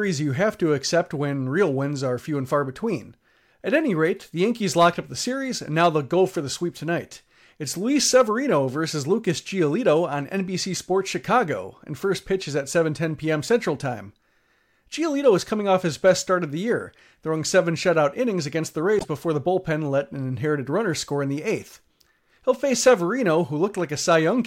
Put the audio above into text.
you have to accept when real wins are few and far between. At any rate, the Yankees locked up the series, and now they'll go for the sweep tonight. It's Luis Severino versus Lucas Giolito on NBC Sports Chicago, and first pitch is at 7:10 p.m. Central Time. Giolito is coming off his best start of the year, throwing seven shutout innings against the Rays before the bullpen let an inherited runner score in the eighth. He'll face Severino, who looked like a Cy Young